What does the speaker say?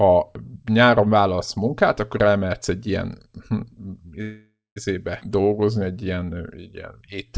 ha nyáron válasz munkát, akkor elmehetsz egy ilyen hm, izébe dolgozni, egy ilyen, egy ilyen